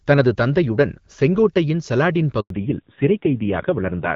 தனது தந்தையுடன், செங்கோட்டையின் சலாடின் பகுதியில் சிறைக் கைதியாக வளர்ந்தார்.